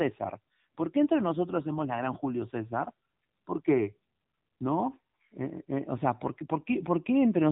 César. ¿Por qué entre nosotros hacemos la gran Julio César? ¿Por qué? ¿No? Eh, eh, o sea, ¿por, por, qué, entre